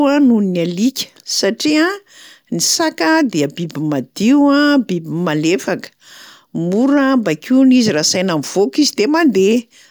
noho ny alika satria ny saka dia biby madio a, biby malefaka; mora baikoina izy, raha asaina mivoaka izy de mandeha,